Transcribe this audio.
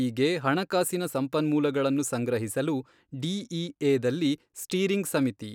ಹಣಕಾಸಿನ ಸಂಪನ್ಮೂಲಗಳನ್ನು ಸಂಗ್ರಹಿಸಲು ಡಿಇಎದಲ್ಲಿ ಸ್ಟೀರಿಂಗ್ ಸಮಿತಿ.